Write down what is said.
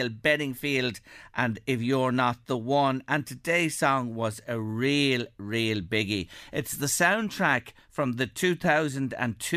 Bedingfield, and If You're Not the One. And today's song was a real, real biggie. It's the soundtrack from the 2002